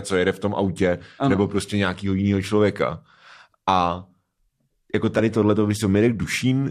co jede v tom autě, ano. nebo prostě nějakého jiného člověka. A jako tady tohleto, když jsem Mirek Dušín,